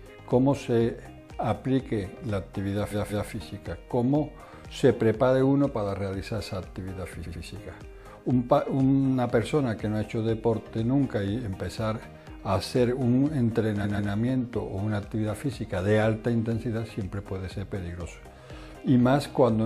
cómo se aplique la actividad física, cómo se prepare uno para realizar esa actividad física. una persona que no ha hecho deporte nunca y empezar a hacer un entrenamiento o una actividad física de alta intensidad siempre puede ser peligroso y más cuando